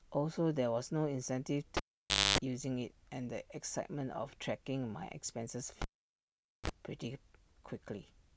also there was no incentive to using IT and the excitement of tracking my expenses pretty quickly